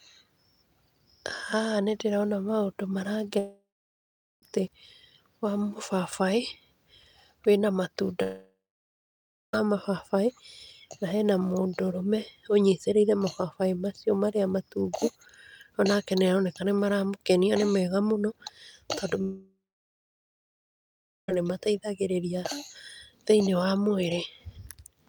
Haha nĩ ndĩrona maũndũ marangenia, mũtĩ wa mũbabaĩ wĩ na matunda ma mababaĩ na he na mũndũrũme ũnyitĩrĩire mababaĩ macio marĩa matungu o nake nĩ aroneka nĩ maramũkenia nĩ mega mũno tondũ nĩ mateithagĩrĩria thĩinĩ wa mwĩrĩ.